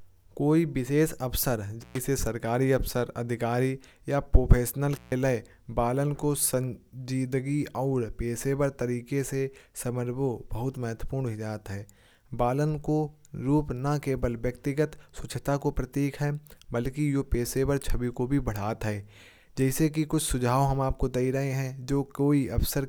कोई विशेष अवसर जैसे सरकारी अफसर अधिकारी या प्रोफेशनल लय। बालन को संजीदगी और पेशेवर तरीके के समर्पण बहुत महत्वपूर्ण इजात है। बालन को रूप न केवल व्यक्तिगत स्वच्छता का प्रतीक है बल्कि ये पेशेवर छवि को भी बढ़ात है। जैसे कि कुछ सुझाव हम आपको दे रहे हैं। जो कोई अवसर